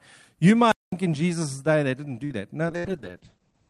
You might think in Jesus' day they didn't do that. No, they did that.